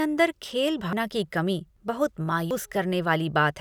अंदर खेल भावना की कमी बहुत मायूस करने वाली बात